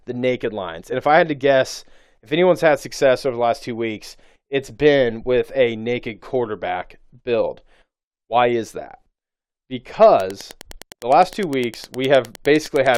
the naked lines. And if I had to guess, if anyone's had success over the last two weeks, it's been with a naked quarterback build. Why is that? Because the last two weeks, we have basically had